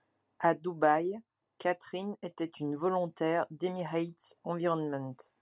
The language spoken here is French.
À Dubaï, Catherine était une volontaire d’Emirates Environment.